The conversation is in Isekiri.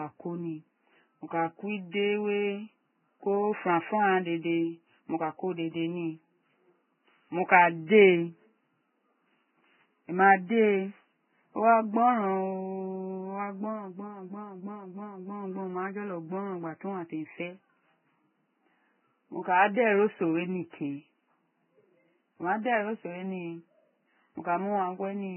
ka ko ní i mo ka ko ide we ko franfran ghaan dèdé ní mo ka ko dèdé ní mo ka de emí ma di éè o wa gbaron oooo owa gboron gboron gboron gboron o baa jolò gboron gba tu wi tí mo fé mo ka da eroso we ní ke mo ma da eroso we ní ke mo ka mu unwenghe ní